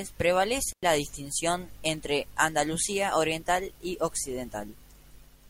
prevalece la distinción entre Andalucía Oriental y Occidental.